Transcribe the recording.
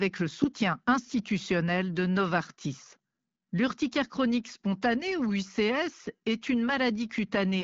avec le soutien institutionnel de Novartis. L'urticaire chronique spontanée ou UCS est une maladie cutanée